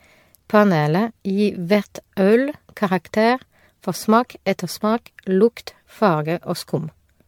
Panelet gir hvert øl karakter for smak, ettersmak, lukt , farge og skum.